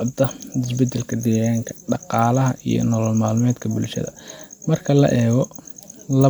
ubucda isbeddelka deegaanka, dhaqaalaha, iyo nolol maalmeedka bulshada. Marka geed la